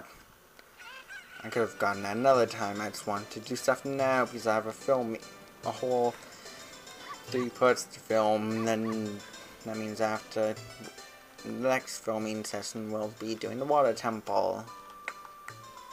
I could have gotten that another time. I just want to do stuff now because I have a film, a whole three parts to film. Then that means after the next filming session, we'll be doing the water temple